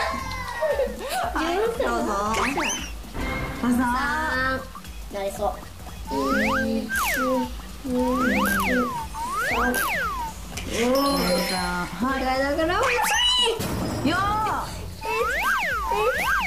うぞどうぞなりそう1 2 3はい、